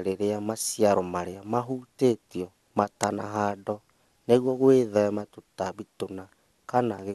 rĩrĩa maciaro marĩa mahutĩtio matanahandwo nĩguo gwĩthema tũtambi tuna kana